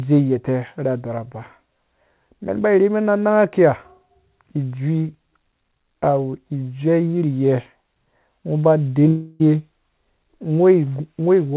dze gheta re darha ba. men ba rhi men na nangha kiya ijui awu ijue yirye nghoba denɔ gee ngho gu ngho wuwɔ